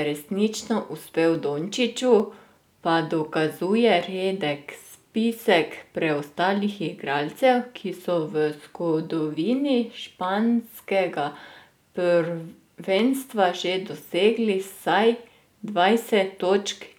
resnično uspel Dončiću, pa dokazuje redek spisek preostalih igralcev, ki so v zgodovini španskega prvenstva že dosegli vsaj dvajset točk